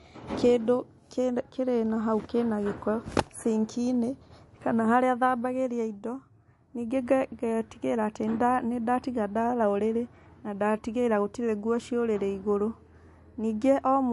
kĩndũ kĩ kĩrĩ na haũ kĩrĩ nagĩko ciniki-inĩ kana harĩa thambagĩria indo nĩngĩ ngetĩgĩra atĩ nĩ nda nĩndatĩga ndara ũrĩrĩ na ndatĩgĩrĩra gũtirĩ ngũo ci ũrĩrĩ ĩgũrũ nĩngĩ o